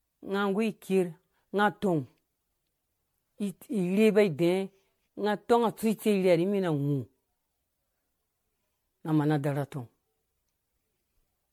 nga nggu iker nga tɔng irhe ba idɛɛ nga tɔng atsu itsi rheha niminɛ wu na mana dɔrha tɔng.